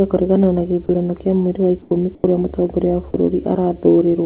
kũregana na gĩthurano kĩa mweri wa ikũmi kũrĩa Mũtongoria wa bũrũri arathurirwo